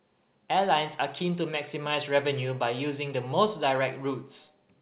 airlines are keen to maximise revenue by using the most direct routes